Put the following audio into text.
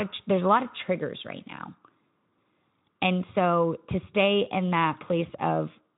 of there's a lot of triggers right now. And so to stay in that place of